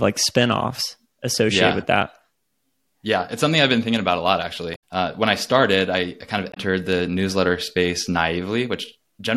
like spin-offs associated yeah. with that yeah, it's something I've been thinking about a lot actually. Uh, when I started, I kind of entered the newsletter space naively, which